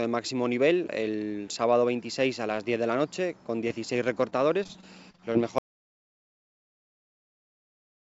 de máximo nivel, el sábado 26 a las 10 de la noche, con 16 recortadores. Los mejores